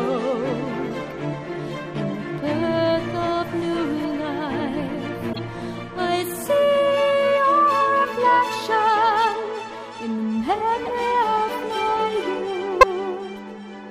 broke.